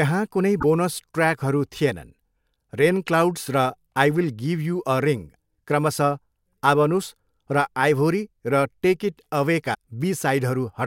त्यहाँ कुनै बोनस ट्र्याकहरू थिएनन्, रेनक्लाउड्स र I will give you a ring, क्रमशः आबनुस र आइभोरी र टेक इट अवेका बी साइडहरू